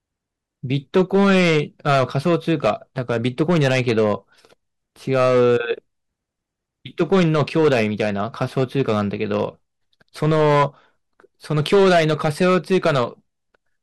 ビットコイン、あ、仮想通貨、だからビットコインじゃないけど、違うビットコインの兄弟みたいな仮想通貨なんだけど、その、その兄弟の仮想通貨の